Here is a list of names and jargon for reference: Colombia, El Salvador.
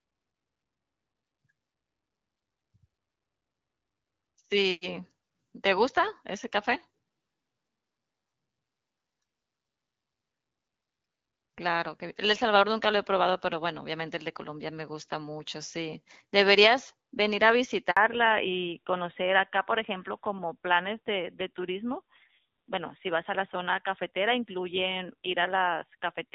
Sí. ¿Te gusta ese café? Claro, que el de El Salvador nunca lo he probado, pero bueno, obviamente el de Colombia me gusta mucho, sí. Deberías venir a visitarla y conocer acá, por ejemplo, como planes de, de turismo. Bueno, si vas a la zona cafetera, incluyen ir a las